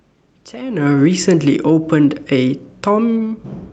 Tanner recently opened A Tom